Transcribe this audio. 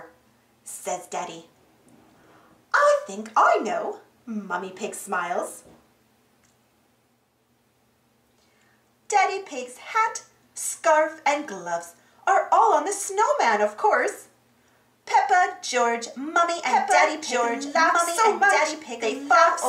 says Daddy. I think I know, Mummy Pig smiles. Daddy Pig's hat, scarf, and gloves are all on the snowman, of course. Peppa, George, Mummy, and Daddy Pig laugh so much they fall